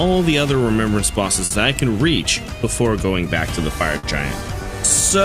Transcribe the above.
all the other remembrance bosses that I can reach before going back to the fire giant.